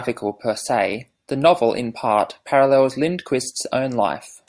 per se, the novel, in part, parallels Lindquist's own life.